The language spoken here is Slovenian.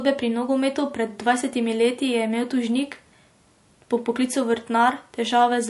pri nogometu pred dvajsetimi leti je imel tožnik, po poklicu vrtnar, težave